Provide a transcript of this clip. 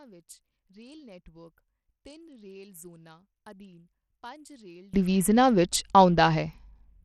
ਵਿੱਚ rail network ਤਿੰਨ rail ਜ਼ੋਨਾਂ ਅਧੀਨ ਪੰਜ ਰੇਲ ਡਿਵੀਜ਼ਨਾਂ ਵਿੱਚ ਆਉਂਦਾ ਹੈ।